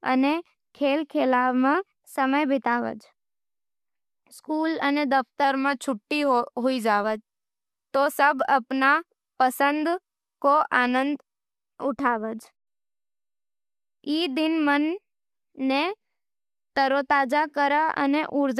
अने खेल-खेलाव में समय बितावै। स्कूल अने दफ्तर में छुट्टी होवां सै, तो सब अपन पसंद रो आनंद उठावै। ई दिन मन ने तरोताजा करै अने ऊर्जा